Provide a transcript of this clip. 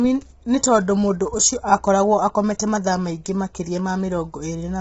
nĩ tondũ mũndũ ũcio akoragwo akomete mathaa maingĩ makĩria ma mĩrongo ĩrĩ na